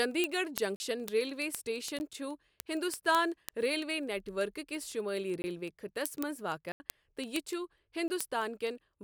چٔنٛدی گَڑھ junction railway station چُھ ہِنٛدُستٲنہِ railway network کِس شُمٲلی ریلوے خٕطس منٛز واقع تہٕ یہِ چُھ ہِنٛدُستان کیٚن